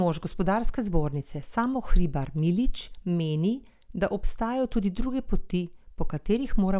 mož Gospodarske zbornice Samo Hribar Milič meni, da obstajajo tudi druge poti, po katerih moramo